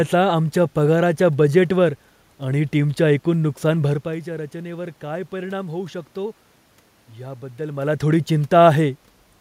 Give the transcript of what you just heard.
आमच्या पगाराच्या बजेटवर आणि टीमच्या एकूण नुकसानभरपाईच्या रचनेवर काय परिणाम होऊ शकतो याबद्दल मला थोडी चिंता आहे.